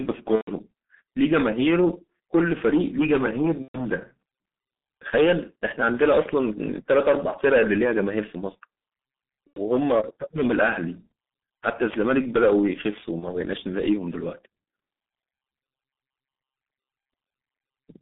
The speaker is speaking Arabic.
في كله ليه جماهيره كل فريق ليه جماهير جامدة تخيل احنا عندنا اصلا تلات اربع فرق اللي ليها جماهير في مصر وهم رقمهم الاهلي حتى الزمالك بدأوا يخسوا ما بقيناش نلاقيهم دلوقتي